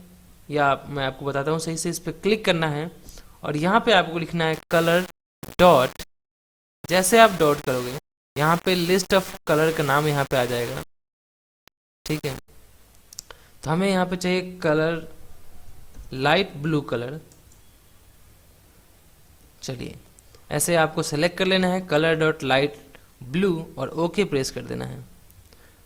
या मैं आपको बताता हूँ सही से इस पर क्लिक करना है और यहाँ पे आपको लिखना है कलर डॉट जैसे आप डॉट करोगे यहाँ पे लिस्ट ऑफ कलर का नाम यहाँ पे आ जाएगा ठीक है तो हमें यहाँ पे चाहिए कलर लाइट ब्लू कलर चलिए ऐसे आपको सेलेक्ट कर लेना है कलर डॉट लाइट ब्लू और ओके प्रेस कर देना है